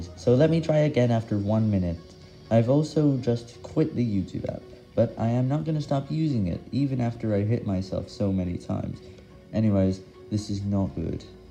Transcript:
so let me try again after one minute. I've also just quit the YouTube app, but I am not going to stop using it, even after I hit myself so many times. Anyways, this is not good,